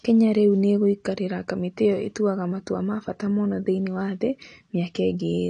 Kenya rĩu nĩ ĩgũikarĩra kamĩtĩ ĩyo ĩtuaga matua ma bata mũno thĩinĩ wa thĩ, mĩaka ĩngĩ ĩĩrĩ.